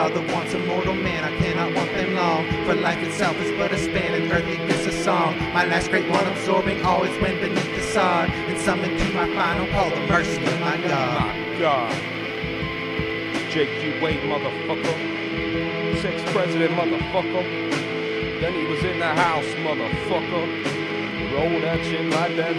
are the wants of mortal man. I cannot want them long, for life itself is but a span, and earthliness a song. My last great one, absorbing always when beneath the sod, and summoned to my final call the mercy of my God. My God. Wade, motherfucker. Sixth president motherfucker. Then he was in the house, motherfucker roll that shit, light that